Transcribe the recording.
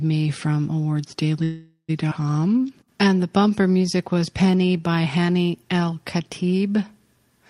me from awardsdaily.com. And the bumper music was Penny by Hanni El Khatib